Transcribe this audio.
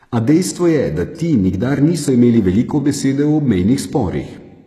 A dejstvo je, da ti nikdar niso imeli veliko besede v obmejnih sporih.